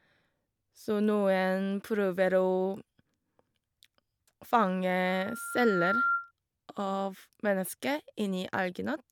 Så noen prøver å fange celler av menneske inni alginat.